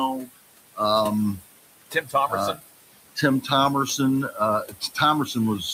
leno um, tim thomerson uh, tim thomerson uh, thomerson was